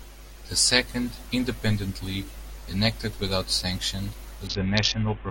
The second, independent league, enacted without sanction, was the National